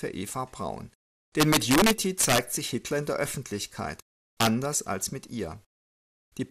für Eva Braun. Denn mit Unity zeigt sich Hitler in der Öffentlichkeit, anders als mit ihr. Die